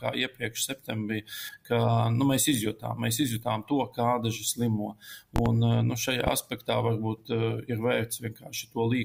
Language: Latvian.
kā iepriekš septembrī, ka nu, mēs izjutām, mēs izjutām to, kā daži slimo. Un nu, šajā aspektā varbūt eh, ir vērts vienkārši to